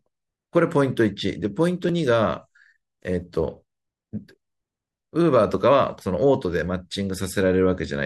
これポイント1。で、ポイント2が、えっと、ウーバーとかは、そのオートでマッチングさせられるわけじゃな